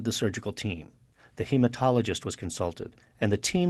the surgical team. The hematologist was consulted, and the team